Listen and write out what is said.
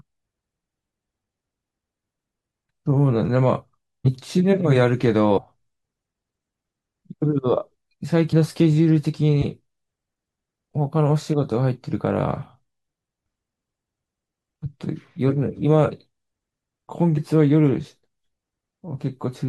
そうなんだ。まあ、日中でもやるけど、夜は最近のスケジュール的に他のお仕事が入ってるから、ちょっと夜の、今、今月は夜を結構中